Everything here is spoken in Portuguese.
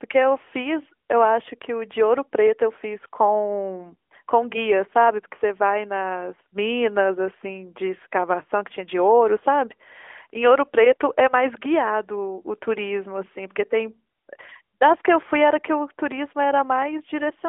porque eu fiz, eu acho que o de Ouro Preto eu fiz com com guia, sabe? Porque você vai nas minas assim de escavação que tinha de ouro, sabe? Em Ouro Preto é mais guiado o turismo, assim, porque tem. Das que eu fui era que o turismo era mais direcionado,